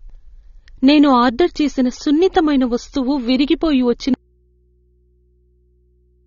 నేను ఆర్డర్ చేసిన సున్నితమైన వస్తువు విరిగిపోయి వచ్చినప్పుడు